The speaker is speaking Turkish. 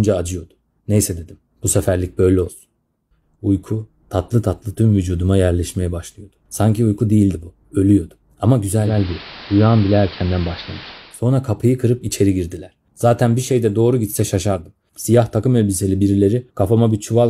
acıyordu. Neyse dedim. Bu seferlik böyle olsun. Uyku tatlı tatlı tüm vücuduma yerleşmeye başlıyordu. Sanki uyku değildi bu. Ölüyordum. Ama güzel bir Rüyam bile erkenden başlamıştı. Sonra kapıyı kırıp içeri girdiler. Zaten bir şey de doğru gitse şaşardım. Siyah takım elbiseli birileri kafama bir çuval